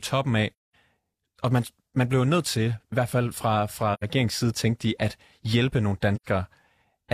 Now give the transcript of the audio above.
toppen af. Og man, man blev nødt til, i hvert fald fra, fra regeringens side, tænkte de, at hjælpe nogle danskere. Er